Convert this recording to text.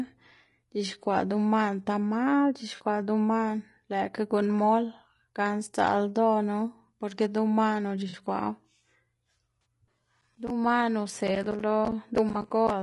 c̲h̲ixkwaꞌ duwmaꞌná tamal c̲h̲ixkwaꞌ duwmaꞌná lëꞌkga guꞌn mol gana sdzaꞌl ldoꞌnu porke duwmaꞌná uc̲h̲ixkwaꞌwu, duwmaꞌná useꞌdu lo duwmagoꞌlná